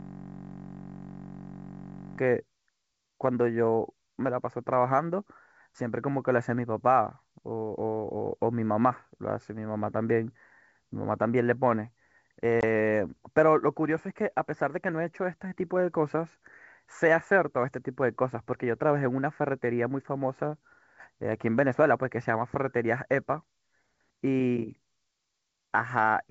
que cuando yo me la paso trabajando, siempre como que lo hace mi papá o, o- o- o mi mamá, lo hace mi mamá también, mi mamá también le pone. Eh, pero lo curioso es que a pesar de que no he hecho este tipo de cosas, sé hacer todo este tipo de cosas, porque yo trabajé en una ferretería muy famosa eh, aquí en Venezuela, pues que se llama Ferreterías EPA, y, ajá,